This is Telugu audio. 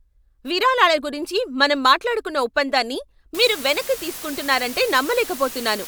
విరాళాల గురించి మనం మాట్లాడుకున్న ఒప్పందాన్ని మీరు వెనక్కి తీసుకుంటున్నారంటే నమ్మలేకపోతున్నాను.